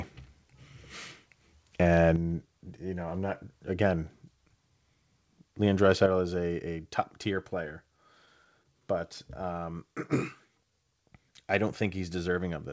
And you know, I'm not again. Leon Draisaitl is a, a top tier player, but um, I don't think he's deserving of